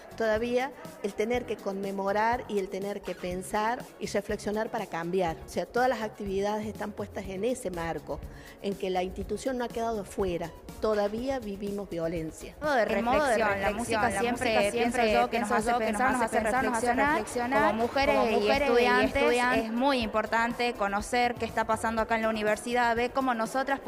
todavía el tener que conmemorar y el tener que pensar y reflexionar para cambiar. O sea, todas las actividades están puestas en ese marco, en que la institución no ha quedado fuera, todavía vivimos violencia de reflexión. La música siempre, pienso yo, que nos hace pensar, nos hace reflexionar. Como mujeres y estudiantes es muy importante conocer qué está pasando acá en la universidad, ver cómo nosotras